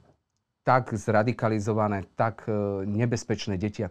tak zradikalizované, tak e, nebezpečné deti, ako